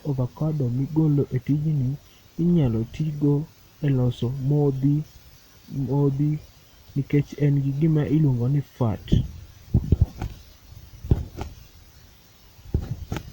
ovakado migolo e tijni inyalo tigo e loso modhi nikech en gi gima iluongo ni fat.